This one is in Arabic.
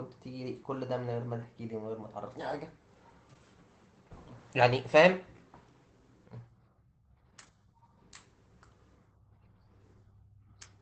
وانت تيجي لي كل ده من غير ما تحكي لي ومن غير ما تعرفني حاجه يعني فاهم